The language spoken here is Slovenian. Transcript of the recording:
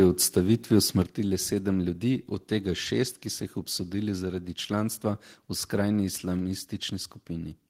odstavitvi usmrtili sedem ljudi, od tega šest, ki so jih obsodili zaradi članstva v skrajni islamistični skupini.